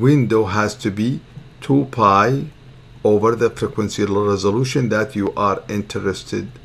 window has to be 2 pi over the frequency resolution that you are interested